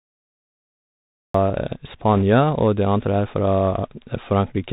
Spania, og den andre er fra Frankrike.